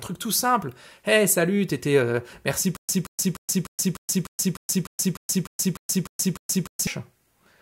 truc tout simple. Hey, salut, euh, merci pour